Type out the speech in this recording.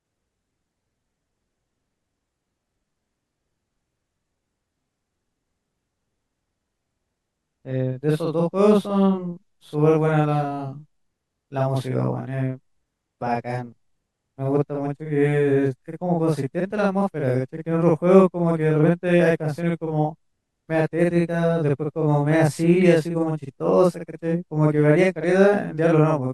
Eh, de esos dos juegos son súper buena la, la música, weón. Es bacán. Me gusta mucho que es es como consistente la atmósfera, ¿cachai? Que en otros juegos como que de repente hay canciones como media tétricas, después como media silly, así como chistosas, ¿cachai? Como que varían caleta, en Diablo no, pues